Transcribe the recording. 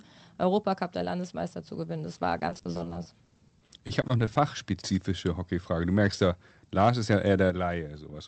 Europacup der Landesmeister zu gewinnen, das war ganz besonders. Ich habe noch eine fachspezifische Hockeyfrage. Du merkst ja, Lars ist ja eher der Laie, so was